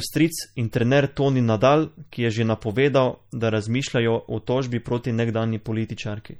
stric in trener Toni Nadal, ki je že napovedal, da razmišljajo o tožbi proti nekdanji političarki.